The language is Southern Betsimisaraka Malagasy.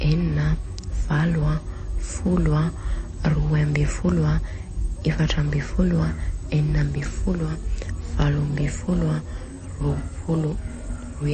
enina an, valo an, folo an, roy ambiny folo, efatra ambiny folo, enina ambiny folo, valo ambiny folo an, rôpolo an, roy